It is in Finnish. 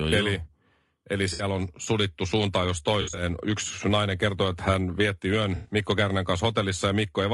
Eli joo. Eli siellä on sudittu suuntaan jos toiseen. Yksi nainen kertoi, että hän vietti yön Mikko Kärnän kanssa hotellissa ja Mikko ei